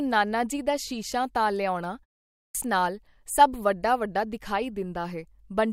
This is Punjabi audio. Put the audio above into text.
ਨਾਨਾ ਜੀ ਦਾ ਸ਼ੀਸ਼ਾ ਤਾਂ ਲਿਆਉਣਾ, ਜਿਸ ਨਾਲ ਸਭ ਵੱਡਾ-ਵੱਡਾ ਦਿਖਾਈ ਦਿੰਦਾ ਹੈ,